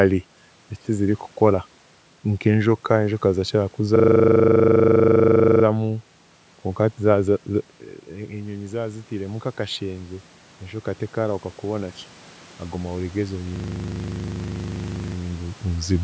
kizirikukora nk’enjoka enjoka zirakira kuzamu, konka hati za- za enyonyi zaziitireemu nk'akashengye enjoka tekaarahuka kukoraki kubona ki ago mahuri g'ezo nyonyi ngu